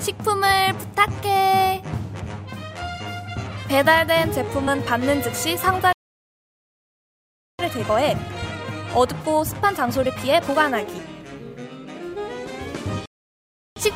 식품을 부탁해. 배달된 제품은 받는 즉시 상자를 제거해 어둡고 습한 장소를 피해 보관하기. 식품